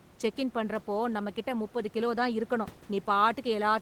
check in பண்ற அப்போ நம்ம கிட்ட முப்பது கிலோ தா இருக்கனும் நீ பாட்டுக்கு எல்லாத்தையும்